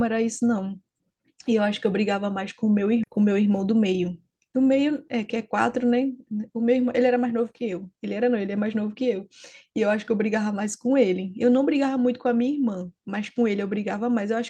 era isso, não. E eu acho que eu brigava mais com o meu com o meu irmão do meio. Do meio, é, que é quatro, né? O meu irmão, ele era mais novo que eu. Ele era não, ele é mais novo que eu. E eu acho que eu brigava mais com ele. Eu não brigava muito com a minha irmã, mas com ele eu brigava mais. Eu acho